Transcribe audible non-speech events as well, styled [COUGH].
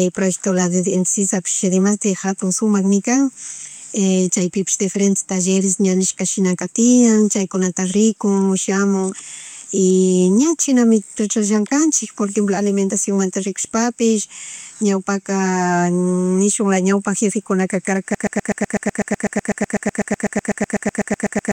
kay proyecto lado inti sisa pish dimashtik jatun shumank mi kan [HESITATION] chaypipihs diferetnes talleres ña nishkashinaka tiyan chaykunata rikun, shamun, [NOISE] y ña chinammi ñukanchik llanckanchik porejemplo alimentaciòn manta rikushpapish [NOISE] ñawpaka [NOISE] nishun layaka ñawpaka jefe kuna karka